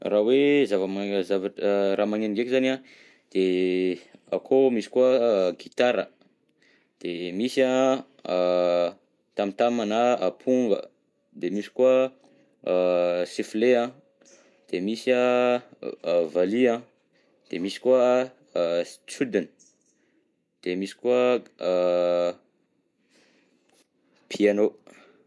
Raha hoe zava-ma- zavatra raha magneno ndraiky zany an, de akao misy koa gitara, de misy an tam tam na aponga de misy koa a sifflet an de misy a valiha an de misy koa sodina, de misy koa piano.